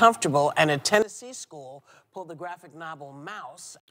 uncomfortable, and a Tennessee school pulled the graphic novel Maus.